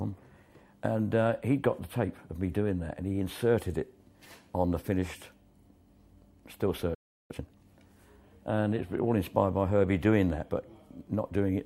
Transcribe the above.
And uh, he got the tape of me doing that and he inserted it on the finished Still Searching. And it's all inspired by Herbie doing that, but not doing it